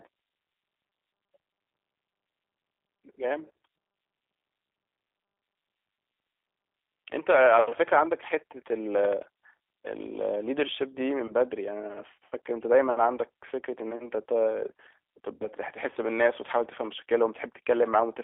جامد انت على فكره عندك حته الليدرشيب دي من بدري يعني انا فاكر انت دايما عندك فكره ان انت ت- تبقى تحس بالناس وتحاول تفهم مشاكلهم وتحب تتكلم معاهم وتفهم